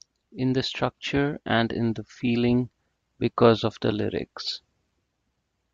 In the structure and in the feeling because of the lyrics.